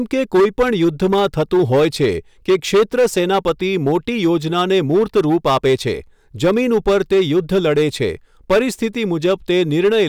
કે કોઈ પણ યુદ્ધમાં થતું હોય છે કે ક્ષેત્ર સેનાપતિ મોટી યોજનાને મૂર્તરૂપ આપે છે, જમીન ઉપર તે યુદ્ધ લડે છે, પરિસ્થિતિ મુજબ તે નિર્ણય